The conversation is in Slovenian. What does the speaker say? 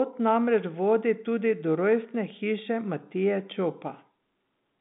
namreč vodi tudi do rojstne hiše Matije Čopa.